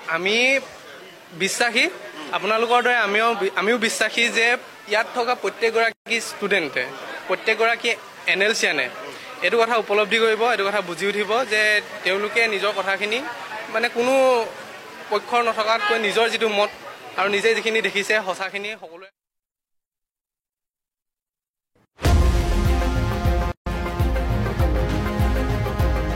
আমি বিশ্বাসী আপোনালোকৰ দৰে আমিও আমিও বিশ্বাসী যে ইয়াত থকা প্ৰত্যেকগৰাকী ষ্টুডেণ্টে প্ৰত্যেকগৰাকী এন এল চিয়ানে এইটো কথা উপলব্ধি কৰিব এইটো কথা বুজি উঠিব যে তেওঁলোকে নিজৰ কথাখিনি মানে কোনো পক্ষৰ নথকাতকৈ নিজৰ যিটো মত আৰু নিজে যিখিনি দেখিছে সঁচাখিনি সকলোৱে